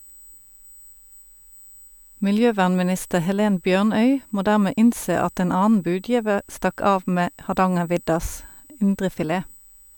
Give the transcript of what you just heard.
Miljøvernminister Helen Bjørnøy må dermed innse at en annen budgiver stakk av med «Hardangerviddas indrefilet».